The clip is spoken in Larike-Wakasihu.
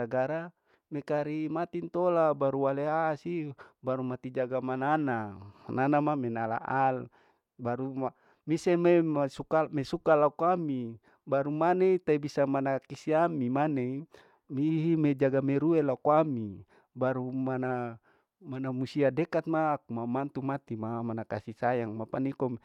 gara mikarimatin tola baru walea siu, baru matin jaga mana ana, nana ma menala al, baru misie masuka mesuka lau kami, baru manei tai bisa mana kisi ami manei, mihi mejaga merue kaluami, baru mana, mana musia dekat ma mama mantu mati ma mana kasi sayang paniko